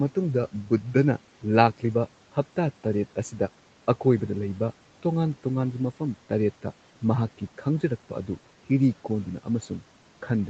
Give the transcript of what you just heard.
ꯃꯇꯨꯡꯗ ꯕꯨꯗꯙꯅ ꯂꯥꯛꯂꯤꯕ ꯍꯞꯇꯥ ꯇꯔꯦꯠ ꯑꯁꯤꯗ ꯑꯀꯣꯏꯕꯗ ꯂꯩꯕ ꯇꯣꯉꯥꯟ ꯇꯣꯉꯥꯟꯕ ꯃꯐꯝ ꯇꯔꯦꯠꯇ ꯃꯍꯥꯛꯀꯤ ꯈꯪꯖꯔꯛꯄ ꯑꯗꯨ ꯍꯤꯔꯤ ꯀꯣꯟꯗꯨꯅ ꯑꯃꯁꯨꯡ ꯈꯟꯗꯨꯅ